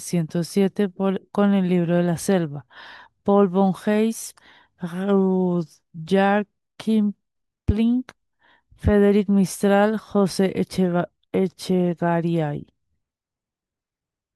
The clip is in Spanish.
1907 por- con el libro de la selva. Paul von Hayes, Rudyard Kipling, Frederic Mistral, José Echeva- Echegaray.